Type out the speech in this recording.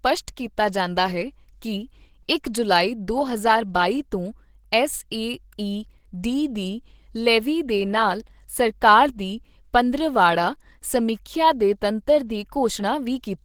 ਸਪੱਸ਼ਟ ਕੀਤਾ ਜਾਂਦਾ ਹੈ ਕਿ ਇਕ ਜੁਲਾਈ, ਦੋ ਹਜ਼ਾਰ ਬਾਈ ਤੋਂ ਐੱਸ ਏ ਈ ਡੀ ਦੀ ਲੇਵੀ ਦੇ ਨਾਲ ਸਰਕਾਰ ਦੀ ਪੰਦਰਵਾੜਾ ਸਮੀਖਿਆ ਦੇ ਤੰਤਰ ਦੀ ਘੋਸ਼ਣਾ ਵੀ